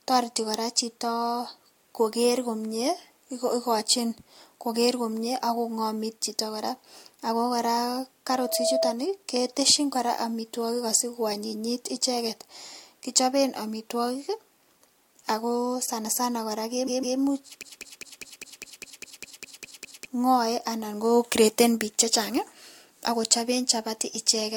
toreti koraa chiti koker komie, igochin koker komie ak kongomit chito koraa , ako koraa carrot ichuton ii keteshin koraa omitwogik asikoanyinyit icheket ii ,ako sana sana koraa komuch ngoe anan ko graden bik chechang ii akochoben chapati icheket